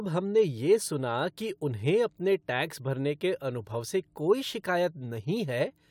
हमने ये सुना कि उन्हें अपने टैक्स भरने के अनुभव से कोई शिकायत नहीं है,